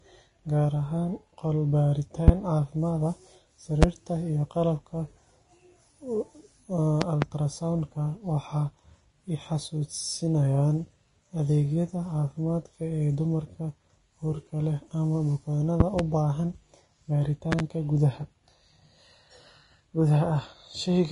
gaar ahaan qol baaritaan caafimaad ah. Sariirta iyo qalabka ultrasound-ka waxay i xasuusinayaan adeegyada caafimaadka ee dumarka uurka leh ama bukaanada u baahan baaritaan gudaha ah. Shaygani